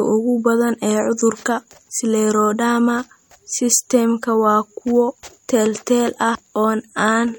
ugu badan ee cudurka scleroderma systemika waa kuwo teel-teel ah oo aan